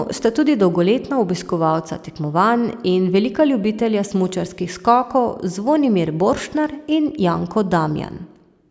sta tudi dolgoletna obiskovalca tekmovanj in velika ljubitelja smučarskih skokov Zvonimir Borštnar in Janko Damjan.